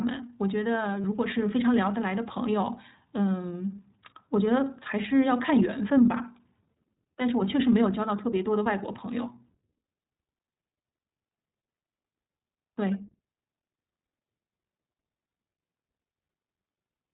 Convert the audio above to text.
们。我觉得如果是非常聊得来的朋友，嗯，我觉得还是要看缘分吧。但是我确实没有交到特别多的外国朋友。对